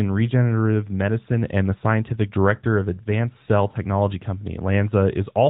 in regenerative medicine and the scientific director of Advanced Cell Technology Company. Lanza is